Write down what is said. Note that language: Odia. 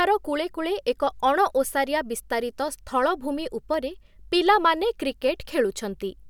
କୂଳେ କୂଳେ ଏକ ଅଣଓସାରିଆ ବିସ୍ତାରିତ ସ୍ଥଳଭୂମି ଉପରେ ପିଲାମାନେ କ୍ରିକେଟ ଖେଳୁଛନ୍ତି ।